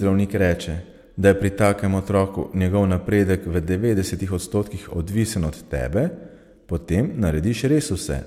zdravnik reče, da je pri takem otroku njegov napredek v devetdesetih odstotkih odvisen od tebe, potem narediš res vse.